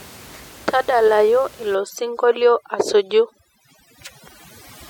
tadalayu ilo sinkolio asuju